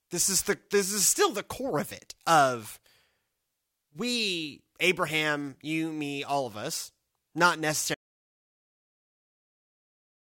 this is the this is still the core of it of we Abraham, you, me, all of us, not necessarily